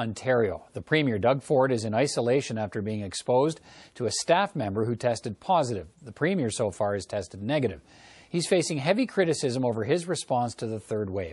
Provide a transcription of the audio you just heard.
Ontario. The Premier, Doug Ford, is in isolation after being exposed to a staff member who tested positive. The Premier so far has tested negative. He's facing heavy criticism over his response to the third wave